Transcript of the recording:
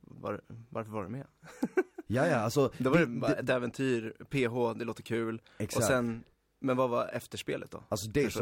var, varför var du med? ja, ja, alltså, då var det, det bara ett äventyr, PH, det låter kul. Exakt. Och sen men vad var efterspelet då? Alltså det